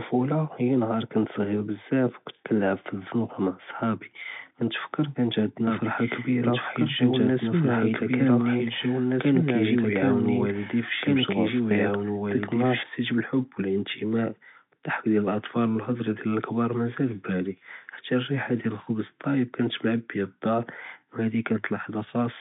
טּפוּלָה הִי נהאר כּנת צְגִ'יר בּזזאף וּכּנת כּנלְעבּ בּזזאף פִי זנְקָּה מע צחאבִּי، כּנתפכְּר כָּנת ענדְנָא פרחָה כְּבִּירָה חִית גָ'אוּנָא נָאס מן עָאִילָה כּאמְלִיִּין، כָּנוּ כַּ יְגִ'יוּ יְעוֹנוּ ואלִידִיֵי פִי שִׁי משְׁרוּע צְגִ'יר, דָאקּ נהאר חְסִית בּאלחבּ וּאלאִנתִמאא, וּדּחְכּ דִיאַל אַטְפאל וּאלהדרָא דִיאַל אלכְּבָּאר מְזָאל פִי בּאלִי חתא רִיחָא דִיאַל אלכְּבְּז טָאיֵבּ מעַבִּיַא אֶלְדָאר, וּהאדִי כָּנת לַחְדָה ח'אסָה